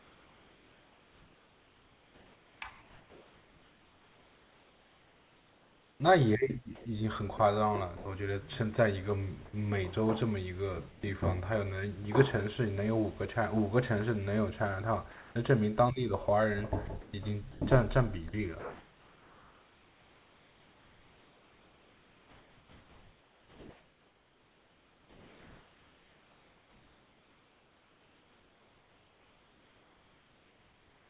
那也已经很夸张了。我觉得身在一个美洲这么一个地方，它有能一个城市能有五个 China，五个城市能有 China Town，那证明当地的华人已经占占比例了。